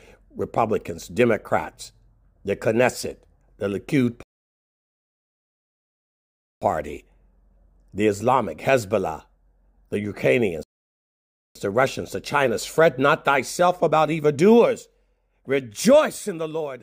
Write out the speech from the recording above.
Republicans, Democrats, the Knesset, the Likud party, the Islamic, Hezbollah, the Ukrainians, the Russians, the Chinas. Fret not thyself about evildoers. Rejoice in the Lord